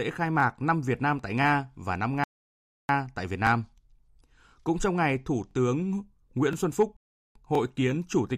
lễ khai mạc năm Việt Nam tại Nga và năm Nga tại Việt Nam. Cũng trong ngày, Thủ tướng Nguyễn Xuân Phúc hội kiến Chủ tịch